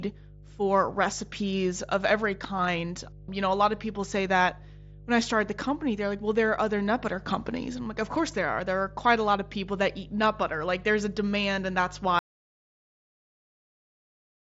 for recipes of every kind. You know, a lot of people say that when I started the company, they're like, well, there are other nut butter companies. I'm like, of course there are. There are quite a lot of people that eat nut butter. Like there's a demand, and that's why